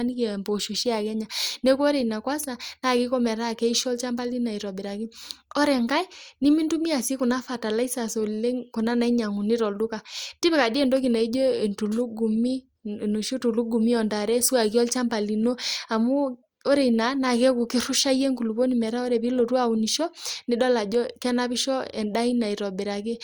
imaniki aa emposho oshaake enya, naaku ore ene kwansa naa keiko metaa keisho ilshamba lino aitobiraki. Ore inkae nimintumiya sii kuna fertilizers oleng kuna nainyang'uni to lduka, tipika dei entoki naijo entulugumi, noshi entulugumi oontare suwuaki olchamba lino amu ore ina naa keaku keirushaiye inkuluponi metaa kore pilotu aunisho nidol ajo kenapisho endaa ino aitobiraki,